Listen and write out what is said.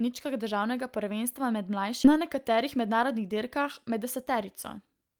stopničkah državnega prvenstva med mlajšimi na nekaterih mednarodnih dirkah med deseterico.